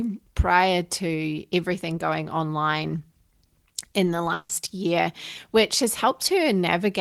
prior to everything going online in the last year, which has helped her navigate